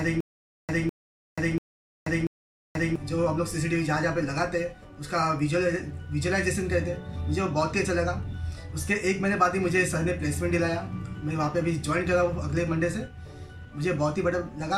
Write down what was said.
wiring जो हम लोग सी सी टी वी जहाँ जहाँ पे लगाते हैं उसका विजुअल विजुअलाइजेशन कहते हैं मुझे वो बहुत ही अच्छा लगा उसके एक महीने बाद ही मुझे सर ने प्लेसमेंट दिलाया मैं वहाँ पे भी ज्वाइन करा अगले मंडे से मुझे बहुत ही बड़ा लगा